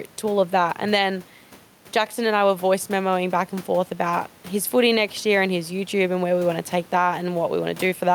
to all of that. And then Jackson and I were voice memoing back and forth about his footy next year and his YouTube and where we want to take that and what we want to do for